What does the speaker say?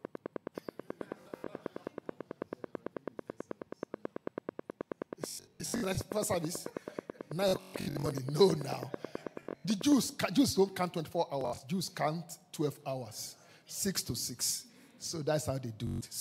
It nice first service, nine o'clock in the morning. No, now. The Jews, Jews don't count 24 hours. Jews count 12 hours, six to six. So that's how they do